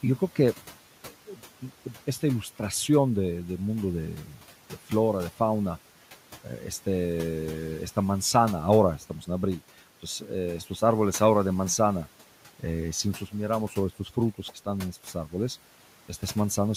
yo creo que eh, esta ilustración del de mundo de, flora, de fauna, eh, este, esta manzana, ahora estamos en abril, entonces eh, estos árboles ahora de manzana, si nos miramos sobre estos frutos que están en estos árboles, estas manzanas